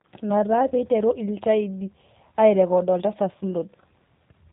Ina taa peiteru ilchaidini airecord Oltasat Fulod